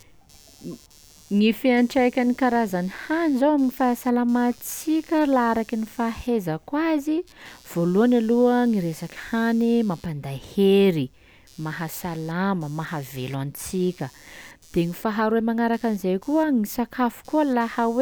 Ny fiantraikan'ny karazan'ny hany zao amin'ny fahasalamantsika laha araky ny fahaizako azy: voalohany aloha gny resaky hany mampanday hery, mahasalama, mahavelo antsika, de gny faharoe magnaraka an'izay koa gn' sakafo koa laha